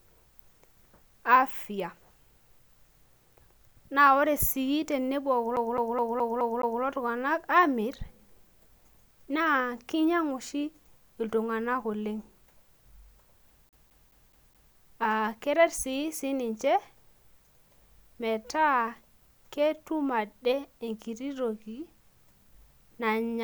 afya naa ore sii tenepuo kulo tung'anak amirr naa kinyiang'u oshi iltung'anak oleng akeret sininche metaa ketum ade enkiti toki nanya